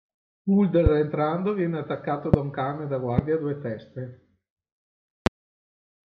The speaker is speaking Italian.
Mulder entrando viene attaccato da un cane da guardia a due teste.